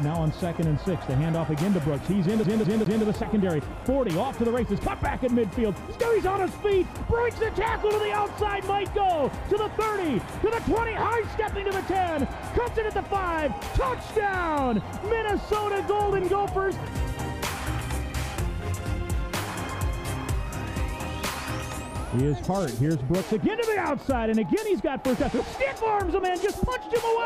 now on second and six. The handoff again to Brooks. He's into the secondary. 40 off to the races. Cut back at midfield. Scary's on his feet. Breaks the tackle to the outside. Might go to the 30, to the 20. High stepping to the 10. Cuts it at the 5. Touchdown! Minnesota Golden Gophers His is Hart. Here's Brooks again to the outside, and again he's got first down. Stiff arms a man, just punched him